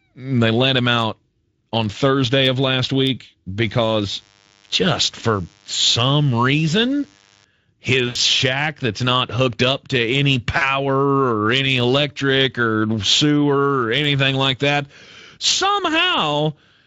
And they let him out on Thursday of last week because just for some reason, his shack that's not hooked up to any power or any electric or sewer or anything like that somehow